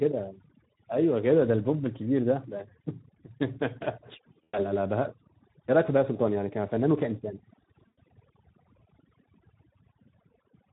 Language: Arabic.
كده ايوه كده ده البوب الكبير ده ده لا لا بهاء ايه رايك في بهاء سلطان يعني كفنان وكانسان